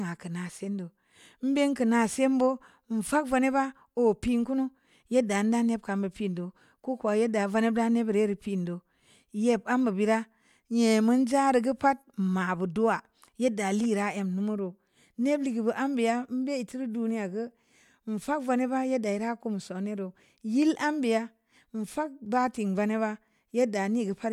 haga na sindu npini na sembo enfang vaneba opin kunu yeda ndamin pindu kokuwa yanda vana barane pindu yeb ama bira yemun jart gu pat ma bu dua yada lira en mururu namebutgu ambiya embe teri duniya gu en fang vaneba yadar vaku vanebu yil ambiya unfang ba ti vaniva yad da niga